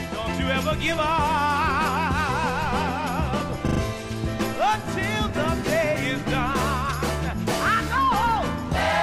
Don't you ever give up. the